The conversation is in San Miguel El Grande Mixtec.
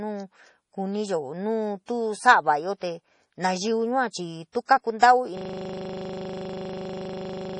nu kuniyo nu tu sa’a va’ayo te nayiu yua chii tu kakuntau inii